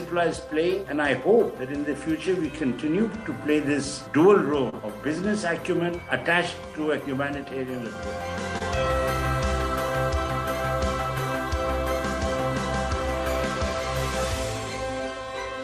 CIPLA is playing. And I hope that in the future, we continue to play this dual role of business acumen attached to a humanitarian approach.